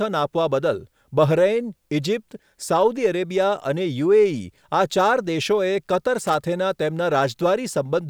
આપવા બદલ, Bahrain, Egypt, Saudi Arabia અને યુ.એ.ઈ. આ ચાર દેશોએ કતર સાથેના તેમના રાજદ્વારી સંબંધો